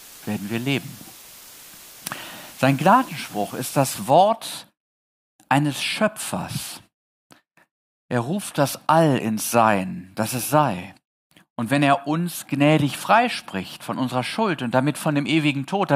werden wir leben. Sein Gnadenspruch ist das Wort eines Schöpfers. Er ruft das All ins Sein, dass es sei. Und wenn er uns gnädig freispricht von unserer Schuld und damit von dem ewigen Tod,